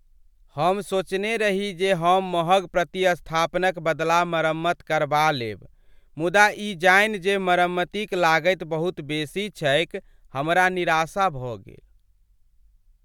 हम सोचने रही जे हम महग प्रतिस्थापनक बदला मरम्मत करबा लेब, मुदा ई जानि जे मरम्मतिक लागति बहुत बेसी छैक, हमरा निराशा भऽ गेल।